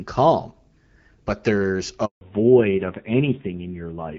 calm. But there's a void of anything in your life.